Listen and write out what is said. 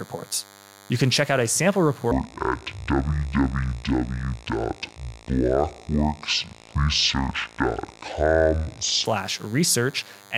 reports. You can check out a sample report at www.blockworksresearch.com/research and